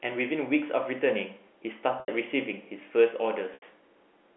and within weeks of returning he started receiving his first orders